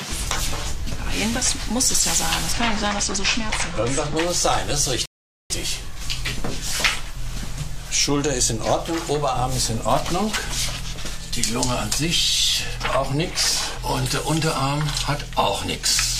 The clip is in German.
Aber irgendwas muss es ja sein. Es kann ja nicht sein, dass du so Schmerzen hast. Irgendwas muss es sein, das ist richtig. Schulter ist in Ordnung, Oberarm ist in Ordnung. Die Lunge an sich auch nichts. Und der Unterarm hat auch nichts.